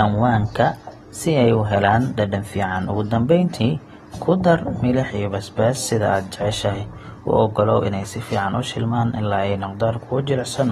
dhanwaanka si ay u helaan dhadhan fiican. Ugu dambeyntii, ku dar milix iyo basbaas sida aad jeceshahay. U ogolow inay si fiican u shiilmaan ilaa ay noqdaan kuwo jilicsan